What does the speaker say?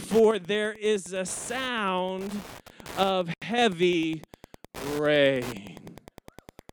for there is a sound of heavy Rain,